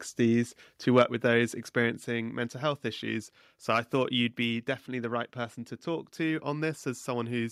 60s to work with those experiencing mental health issues. So, I thought you'd be definitely the right person to talk to on this as someone who's